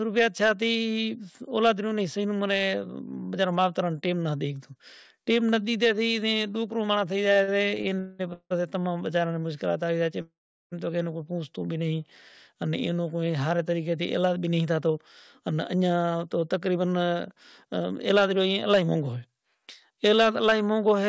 راجا منتر وشوامنتر نو مونڈو بھی ناں کھلیو تو زا تی راجا ہریچندر نی ملکیت نی راجدھانی ای مانگی لیو